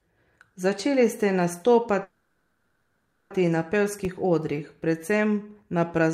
Začeli ste nastopati na pevskih odrih, predvsem na praznovanjih za